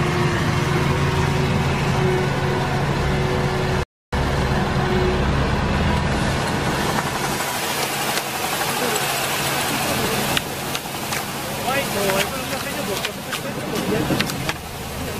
Lo